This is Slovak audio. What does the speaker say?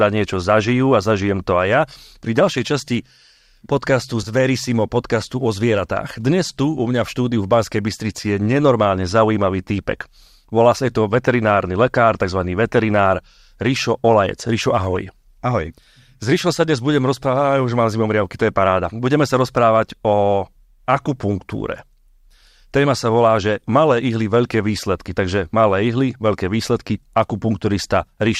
niečo zažijú a zažijem to aj ja. Pri ďalšej časti podcastu Zverisimo, podcastu o zvieratách. Dnes tu u mňa v štúdiu v Banskej Bystrici je nenormálne zaujímavý týpek. Volá sa to veterinárny lekár, tzv. veterinár Rišo Olajec. Rišo, ahoj. Ahoj. S Rišo sa dnes budem rozprávať, už mám zimom riavky, to je paráda. Budeme sa rozprávať o akupunktúre. Téma sa volá, že malé ihly, veľké výsledky. Takže malé ihly, veľké výsledky, akupunkturista Rišo.